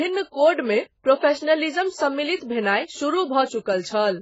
विभिन्न कोडमे प्रोफेशनलिज्म सम्मिलित भेनाय शुरू भऽ चुकल छल।